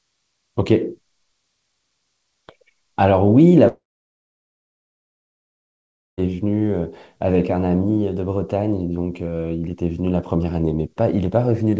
Ok. Alors oui, la venu euh, avec un ami de Bretagne, et donc euh, il était venu la première année, mais pas, il n'est pas revenu